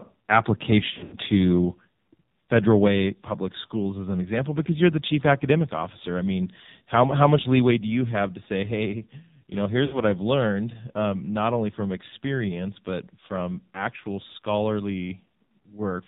application to Federal Way public schools as an example, because you're the chief academic officer. I mean, how, how much leeway do you have to say, hey, you know, here's I've learned, um, not only from experience, but from actual scholarly work,